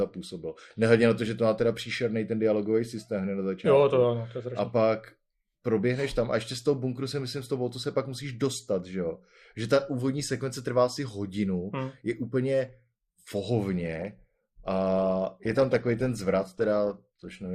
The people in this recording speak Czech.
nezapůsobilo. Nehledě na to, že to má teda příšerný ten dialogový systém hned na začátku. Jo, to ano, to je strašný. A pak proběhneš tam a ještě z toho bunkru se myslím, z toho to se pak musíš dostat, že jo. Že ta úvodní sekvence trvá asi hodinu, hmm. je úplně fohovně a je tam takový ten zvrat teda, což nevím,